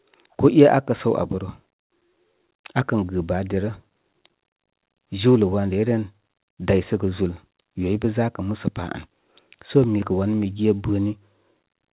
ko é akə səw abə rə, akən gɨ baa derə, jiwlə wan reyren daysəgə zúl yo i pəza kə musə pa an. So mi kə wanu mi ge bəni